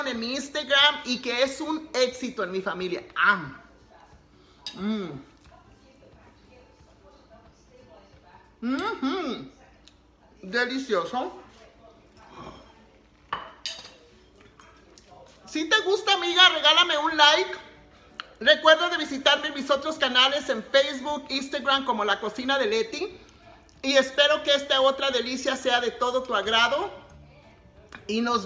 en mi Instagram y que es un éxito en mi familia. Mm. Mm-hmm. Delicioso. Si te gusta, amiga, regálame un like. Recuerda de visitarme en mis otros canales en Facebook, Instagram, como La Cocina de Leti. Y espero que esta otra delicia sea de todo tu agrado. Y nos